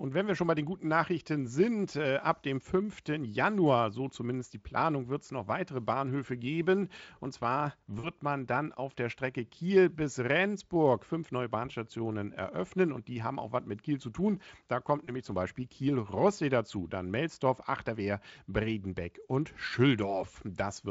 Und wenn wir schon bei den guten Nachrichten sind, äh, ab dem 5. Januar, so zumindest die Planung, wird es noch weitere Bahnhöfe geben. Und zwar wird man dann auf der Strecke Kiel bis Rendsburg fünf neue Bahnstationen eröffnen und die haben auch was mit Kiel zu tun. Da kommt nämlich zum Beispiel kiel rosse dazu, dann Melsdorf, Achterwehr, Bredenbeck und Schüldorf. Das